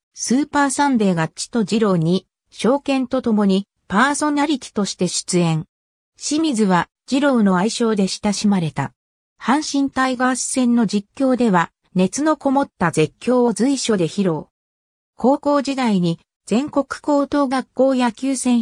スーパーサンデーガッチと二郎に、証券とともに、パーソナリティとして出演。清水は、二郎の愛称で親しまれた。阪神タイガース戦の実況では、熱のこもった絶叫を随所で披露。高校時代に全国高等学校野球選